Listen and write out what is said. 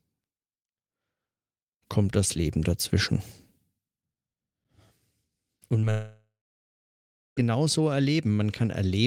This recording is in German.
kommt das Leben dazwischen. Und man, genauso erleben. Man kann erleben,